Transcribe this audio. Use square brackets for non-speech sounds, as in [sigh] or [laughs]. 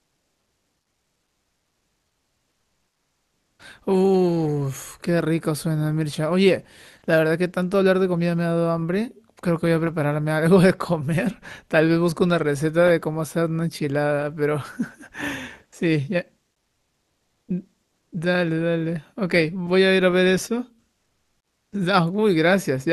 Uf, qué rico suena, Mircha. Oye, la verdad que tanto hablar de comida me ha dado hambre. Creo que voy a prepararme [laughs] algo de comer. Tal vez busco una receta de cómo hacer una enchilada, pero [laughs] sí, ya. Dale, dale. Ok, voy a ir a ver eso. Ah, uy, gracias,